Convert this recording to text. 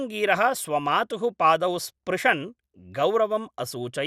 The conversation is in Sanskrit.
जहाङ्गीरः स्वमातुः पादौ स्पृशन् गौरवम् असूचयत्।